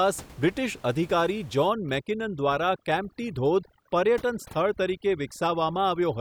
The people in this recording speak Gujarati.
બ્રિટિશ અધિકારી જ્હોન મેકિનન દ્વારા કેમ્પ્ટી ધોધ પર્યટન સ્થળ તરીકે વિકસાવવામાં આવ્યો